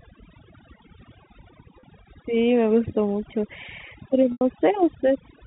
Sí, me gustó mucho, pero no sé, usted,